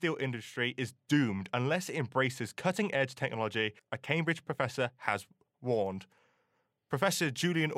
steel industry is doomed unless it embraces cutting edge technology, a Cambridge professor has warned. Professor Julian